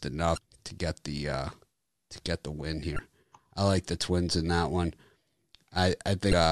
enough to get the uh, to get the win here. I like the Twins in that one. I I think uh,